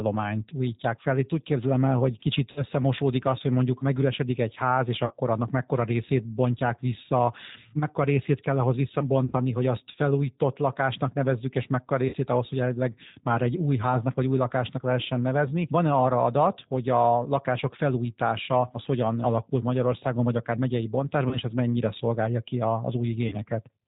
állományt újítják fel. Itt úgy képzelem el, hogy kicsit összemosódik az, hogy mondjuk megüresedik egy ház, és akkor annak meg mekkora részét bontják vissza, mekkora részét kell ahhoz visszabontani, hogy azt felújított lakásnak nevezzük, és mekkora részét ahhoz, hogy esetleg már egy új háznak vagy új lakásnak lehessen nevezni. Van-e arra adat, hogy a lakások felújítása az hogyan alakult Magyarországon, vagy akár megyei bontásban, és ez mennyire szolgálja ki az új igényeket?